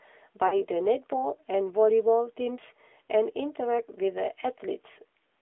by the netball and volleyball teams and interacted with the athletes